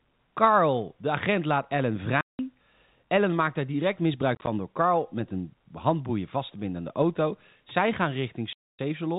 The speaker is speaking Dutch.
Carl, de agent, laat Ellen vrij. Ellen maakt daar direct misbruik van door Carl met een handboeien vast te binden aan de auto. Zij gaan richting Savesalot